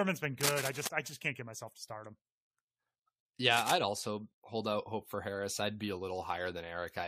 Foreman's been good. I just, I just can't get myself to start him. Yeah, I'd also hold out hope for Harris. I'd be a little higher than Erik.